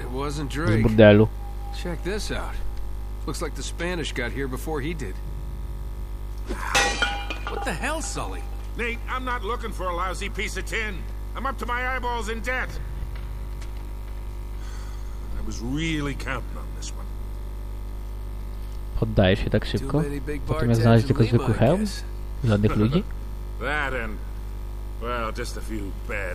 Z burdelu. Check this out. Looks like the Spanish got here before he did. What the hell, Sully? Nate, I'm not looking for a lousy piece of tin. I'm up to my eyeballs in debt. I was really counting on this one. Poddaje się tak szybko. Natomiast znaleźć tylko zwykły hełm? Żadnych ludzi?